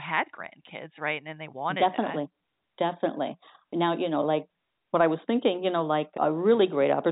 had grandkids, right? And then they wanted Definitely. That. Definitely. Now, you know, like what I was thinking, you know, like a really great